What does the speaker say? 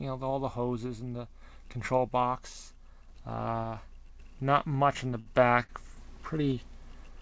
you know all the hoses and the control box uh, not much in the back pretty